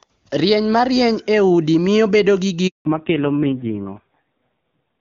Rieny ma rieny e udi miyo bedo gi gik ma kelo mijing’o,